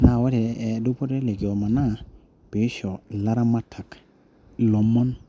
naa ore e elekioma naa peisho ilaramatak ilomon